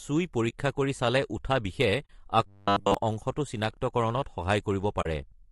চুই পৰিক্ষা কৰি চালে উঠা বিষে আক্ৰান্ত অংশটো চিনাক্তকৰণত সহায়ক হ'ব পাৰে।